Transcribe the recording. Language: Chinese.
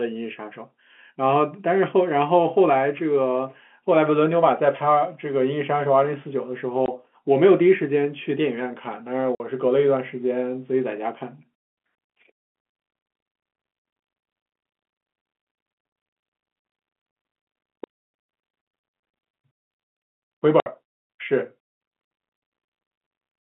的《银翼杀手》。然后，但是后，然后后来这个后来维伦纽瓦在拍这个《银翼杀手二零四九》的时候，我没有第一时间去电影院看，但是我是隔了一段时间自己在家看的，回本儿是。